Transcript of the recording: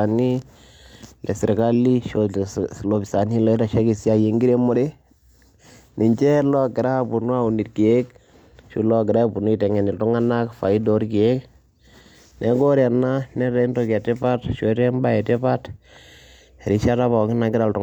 leserkali ashu lopisani oitashieki esiai eremore ninche ogira aponu aun irkiek ashu logira aponu aitengen ltunganak faida orkiek, neaku ore ena netaa entoki etipat ashu embae etipat erishata pookin nagira